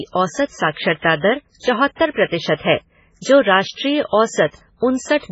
औसत साक्षरता दर चौहत्तर प्रतिशत है, जो राष्ट्रीय औसत उनसठ